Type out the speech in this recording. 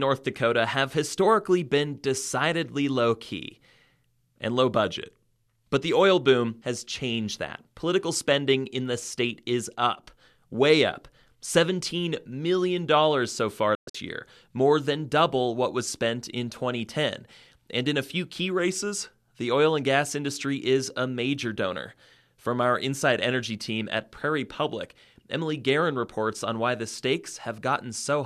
North Dakota have historically been decidedly low key and low budget. But the oil boom has changed that. Political spending in the state is up, way up. $17 million so far this year, more than double what was spent in 2010. And in a few key races, the oil and gas industry is a major donor. From our inside energy team at Prairie Public, Emily Guerin reports on why the stakes have gotten so